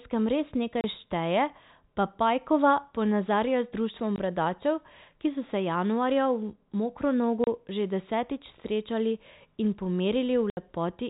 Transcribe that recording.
res nekaj šteje, pa Pajkova ponazarja z društvom bradačev, ki so se januarja v Mokronogu že desetič srečali in pomerili v lepoti